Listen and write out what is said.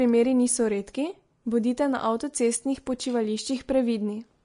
primeri niso redki, bodite na avtocestnih počivališčih previdni!